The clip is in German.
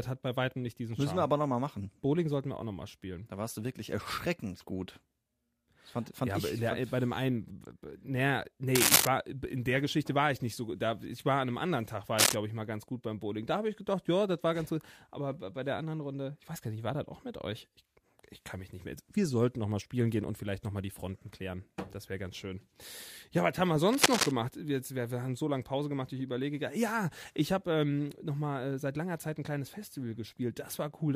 das hat bei weitem nicht diesen Charme. Müssen wir aber nochmal machen. Bowling sollten wir auch nochmal spielen. Da warst du wirklich erschreckend gut. Das fand, fand ja, ich, der, fand bei dem einen, naja, nee, ich war, in der Geschichte war ich nicht so gut. ich war an einem anderen Tag, war ich, glaube ich, mal ganz gut beim Bowling. Da habe ich gedacht, ja, das war ganz gut. Aber bei der anderen Runde, ich weiß gar nicht, war das auch mit euch? Ich ich kann mich nicht mehr. Wir sollten nochmal spielen gehen und vielleicht nochmal die Fronten klären. Das wäre ganz schön. Ja, was haben wir sonst noch gemacht? Jetzt, wir, wir haben so lange Pause gemacht, ich überlege. Ja, ich habe ähm, nochmal äh, seit langer Zeit ein kleines Festival gespielt. Das war cool.